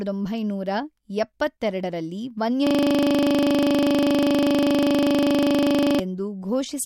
ಒಂಬೈನೂರ ಎಪ್ಪತ್ತೆರಡರಲ್ಲಿ ವನ್ಯಜೀವಿ ಎಂದು